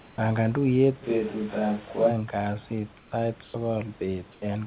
Pangan tuiyet betutap kwaeng' kasit sait sokol bet eng